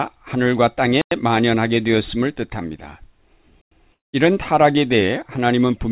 하늘과 땅에 만연하게 되었음을 뜻합니다. 이런 타락에 대해 하나님은